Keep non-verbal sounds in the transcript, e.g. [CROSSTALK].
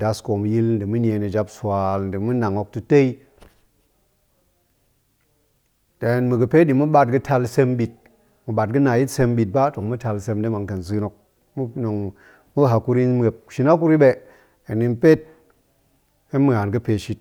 daskoom yil, nda̱ ma̱ nie na̱ japsual nda̱ ma̱ nang hok ta̱tei. ɗem ma̱ ga̱ pe ma̱ ɓat ga̱ tal sem nbit, ma̱ ɓat ga̱ na sem nɓit ba, tong ma̱ ɓat ga̱ na yit sem nɓit ba, tong ma̱ tal sem ɗem a nkensa̱n hok tong [HESITATION] pa̱ hakuri muop, gu shin hakuri ɓe, hen ɗin pet ma̱an ga̱ pe shit,